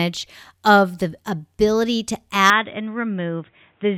of the ability to add and remove the